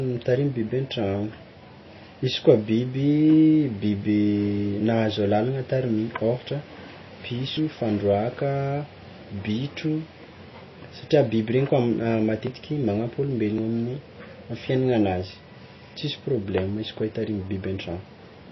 mitarimy biby an-tragno, izy koa biby biby nahazo alalagna tariminy ôhatra, piso, fandroaka, bitro satria biby regny koa matetiky magnampy olombelo amin'ny fiaignananazy, tsisy prôblema izy koa hitarimy biby an-tragno.